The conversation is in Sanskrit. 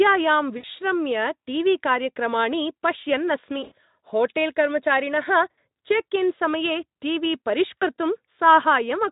शय्यायां विश्रम्य टी वी कार्यक्रमाणि पश्यन्नस्मि होटेल्कर्मचारिणः चेक् इन् समये टी वी परिष्कर्तुं साहाय्यम्